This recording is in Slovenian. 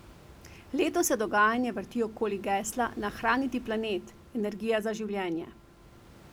Letos se dogajanje vrti okoli gesla Nahraniti planet, energija za življenje.